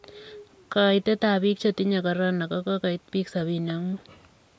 Koitetab bik che tinyei korona kokoit bik 75.